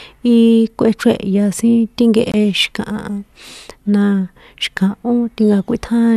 í kꞌuéchrèhya sin ti nkehe xi̱kaha na xi̱kahó tinkákꞌuítjáña